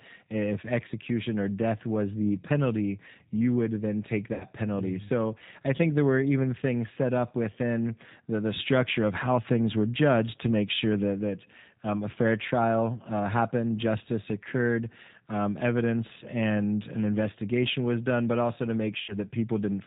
if execution or death was the penalty, you would then take that penalty. Mm-hmm. So I think there were even things set up within the, the structure of how things were judged to make sure that that um, a fair trial uh, happened, justice occurred, um, evidence and an investigation was done, but also to make sure that people didn't